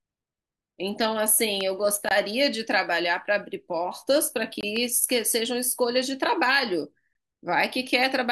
Então, assim, eu gostaria de trabalhar para abrir portas para que esque- sejam escolhas de trabalho. Vai que quer